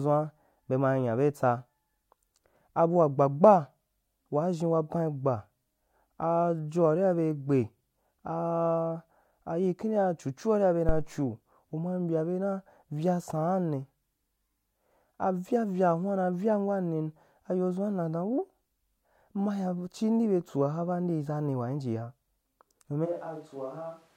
dʒun’a bema nya be tsa abua gba gba, waa ʒhin wapacin gba ajoa ria belgbe a yii kindea achu-chua be rai chu uma mbya be na vya saani a vya vyaa huan ra vham wannī ayodʒuan m na dan wu mma hya chim i be tsuu ha ba mdii tsonni wa chi ha dum atsua ha